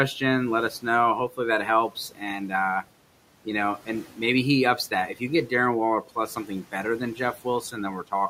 question. Let us know. Hopefully that helps. And, uh, you know, and maybe he ups that. If you get Darren Waller plus something better than Jeff Wilson, then we're